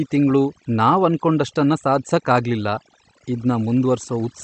ತಿಂಗ್ಳು ನಾವ್ ಅನ್ಕೊಂಡಷ್ಟನ್ನ ಸಾಧ್ಸಕ್ ಆಗ್ಲಿಲ್ಲ, ಇದ್ನ ಮುಂದ್ವರ್ಸೋ